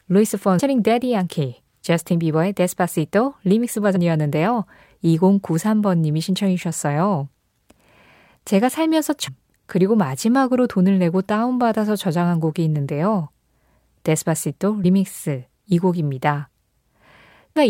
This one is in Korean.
루이스 폰시 피처링 데디 양키, 제스틴 비버의 데스파시토 리믹스 버전이었는데요. 2093번님이 신청해 주셨어요. 제가 살면서 처음, 그리고 마지막으로 돈을 내고 다운받아서 저장한 곡이 있는데요. 데스파시토 리믹스 이 곡입니다.